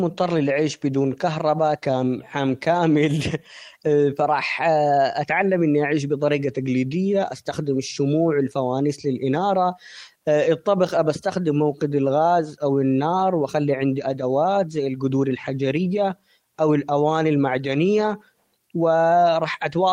مضطر لأعيش بدون كهرباء - كام- عام كامل ،فرح أتعلم إني أعيش بطريقة تقليدية ،استخدم الشموع ،والفوانيس للإنارة، الطبخ ابي استخدم موقد الغاز ،أو النار، وأخلي عندي أدوات زي القدور الحجريه أو الأواني المعدنية ،و راح أتواصل